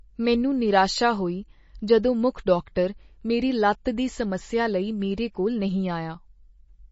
ਮੈਨੂੰ ਨਿਰਾਸ਼ਾ ਹੋਈ ਜਦੋਂ ਮੁੱਖ ਡਾਕਟਰ ਮੇਰੀ ਲੱਤ ਦੀ ਸਮੱਸਿਆ ਲਈ ਮੇਰੇ ਕੋਲ ਨਹੀਂ ਆਇਆ।